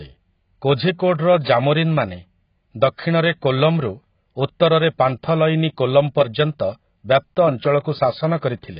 କୋଝିକୋଡ଼୍‌ର ଜାମୋରିନ୍‌ମାନେ ଦକ୍ଷିଣରେ କୋଲ୍ଲମ୍‌ରୁ ଉତ୍ତରରେ ପାନ୍ଥଲୟିନୀ କୋଲ୍ଲମ୍‌ ପର୍ଯ୍ୟନ୍ତ ବ୍ୟାପ୍ତ ଅଞ୍ଚଳକୁ ଶାସନ କରିଥିଲେ ।